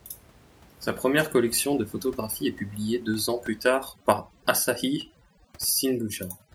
Sa première collection de photographies est publiée deux ans plus tard par Asahi Shinbunsha.